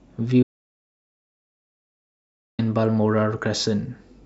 View and Balmoral Crescent